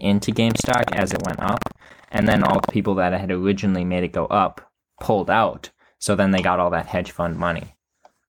into GameStop as it went up, and then all the people that had originally made it go up pulled out. So then they got all that hedge fund money